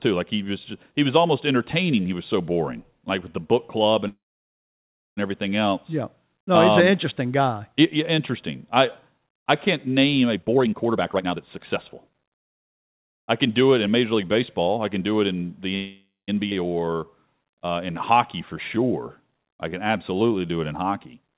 too. Like he was, just, he was almost entertaining. He was so boring, like with the book club and everything else. Yeah, no, he's um, an interesting guy. interesting. I I can't name a boring quarterback right now that's successful. I can do it in Major League Baseball. I can do it in the NBA or uh, in hockey for sure. I can absolutely do it in hockey.